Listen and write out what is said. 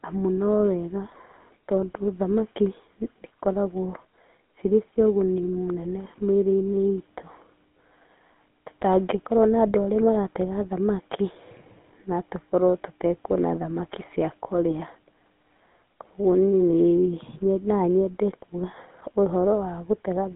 amu no wega tondũ thamaki ikoragwo cirĩ cia ũguni mũnene mĩrĩ-inĩ itũ, tũtangĩkorwo na andũ arĩa maratega thamaki no tũkorwo tũtekuona thamaki cia kũrĩa, kwoguo niĩ nĩ nonyende kuga ũhoro wa gũtega